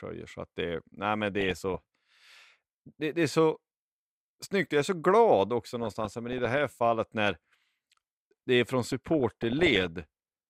Så att det, nej men det är så... Det, det är så snyggt. Jag är så glad också någonstans, men i det här fallet när det är från supporterled,